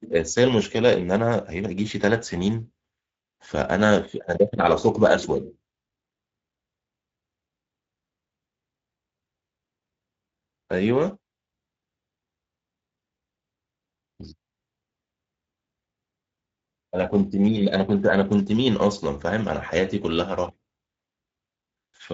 بس هي المشكلة ان انا هيبقى جيشي ثلاث سنين فانا في انا داخل على ثقب اسود ايوه انا كنت مين انا كنت انا كنت مين اصلا فاهم انا حياتي كلها